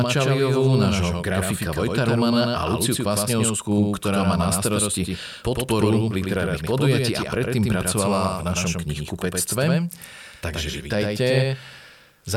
Mačaliovu, nášho grafika Vojta Rumana a Luciu Kvasňovskú, ktorá má na starosti podporu literárnych podujatí a predtým pracovala v našom knihkupectve. Takže vítajte.